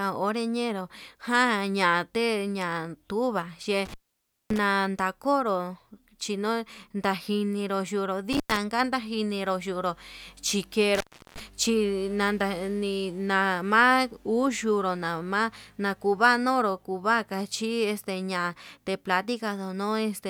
onré ñenró jan ñante ña'a tuva'a yee, konanda konró chino ndajinero ndero nina nakanta njinero yonró, chikero chinanda chi na'a nama uu ñunru nama nakuva nonru kuva'a kachí, chi este ña'a de platica no este